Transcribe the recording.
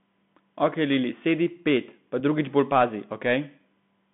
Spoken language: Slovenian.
Okej, Lili, sedi pet, pa drugič bolj pazi, okej?